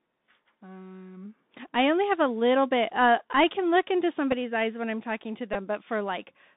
Um, I only have a little bit. Uh, I can look into somebody's eyes when I'm talking to them, but for like